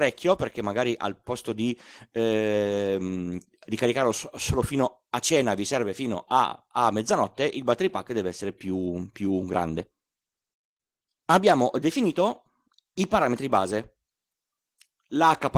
parecchio, perché magari al posto di, eh, di caricarlo solo fino a cena vi serve fino a, a mezzanotte, il battery pack deve essere più, più grande. Abbiamo definito i parametri base la